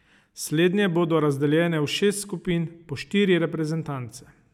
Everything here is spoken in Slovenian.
Slednje bodo razdeljene v šest skupin po štiri reprezentance.